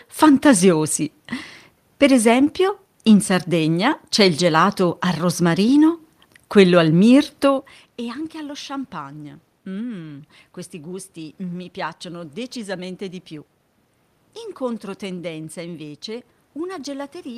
fantasiosi. Per esempio, in Sardegna c'è il gelato al rosmarino, quello al mirto e anche allo champagne. Mmm, questi gusti mi piacciono decisamente di più. In controtendenza, invece, una gelateria